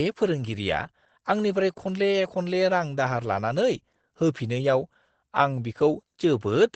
फोरोंगिरिया आंनिफ्राय खनले-खनले रां-दाहार लानानै होफिनैयाव, आं बिखौ जोबोद